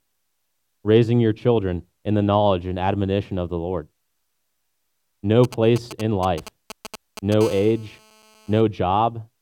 raising your children in the knowledge and admonition of the Lord. No place in life, no age, no job,